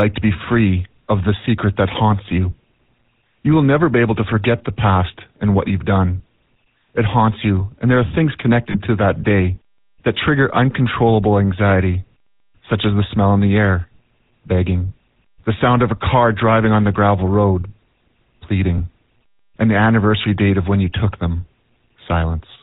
like to be free of the secret that haunts you? You will never be able to forget the past and what you've done. It haunts you, and there are things connected to that day that trigger uncontrollable anxiety, such as the smell in the air begging, the sound of a car driving on the gravel road, pleading, and the anniversary date of when you took them, silence.